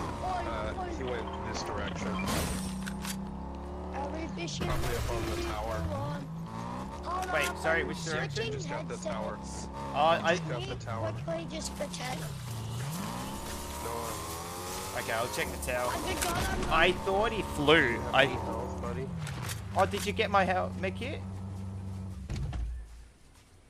going? Uh, he went this direction. Probably up on the tower. Wait, sorry, which direction? Just got uh, the tower. Uh, I got the tower. Quickly just protect. No. Okay, I'll check the tower. I thought he flew. I. Health, buddy. Oh, did you get my help, medkit?